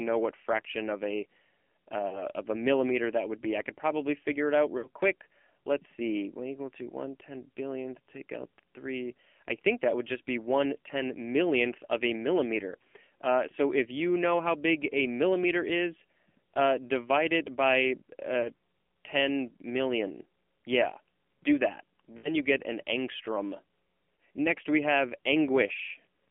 know what fraction of a uh, of a millimeter that would be. I could probably figure it out real quick. Let's see, we equal to one ten billionth, take out 3. I think that would just be one ten millionth of a millimeter. Uh, so if you know how big a millimeter is, uh, divide it by uh, 10 million. Yeah, do that. Then you get an angstrom. Next, we have anguish.